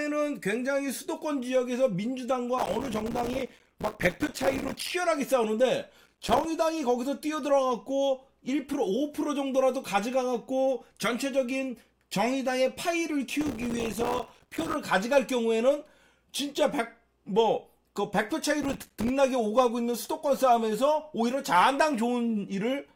굉장히 수도권 지역에서 민주당과 어느 정당이 막 100표 차이로 치열하게 싸우는데 정의당이 거기서 뛰어들어갖고 1% 5% 정도라도 가져가갖고 전체적인 정의당의 파이를 키우기 위해서 표를 가져갈 경우에는 진짜 100, 뭐, 그 100표 차이로 등락에 오가고 있는 수도권 싸움에서 오히려 자한당 좋은 일을